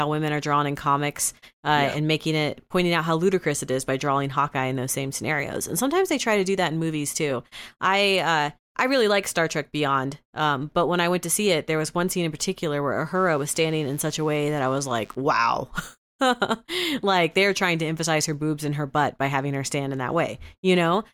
how women are drawn in comics uh, yeah. and making it pointing out how ludicrous it is by drawing Hawkeye in those same scenarios. And sometimes they try to do that in movies too. I uh, I really like Star Trek Beyond, um, but when I went to see it, there was one scene in particular where Uhura was standing in such a way that I was like, wow. like they're trying to emphasize her boobs and her butt by having her stand in that way, you know.